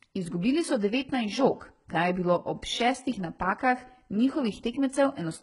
Izgubili so devetnajst žog, kar je bilo ob šestih napakah njihovih tekmecev